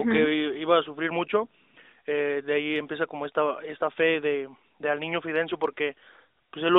o que iba a sufrir mucho. Eh, de ahí empieza como esta, esta fe de, de, al niño Fidencio porque pues él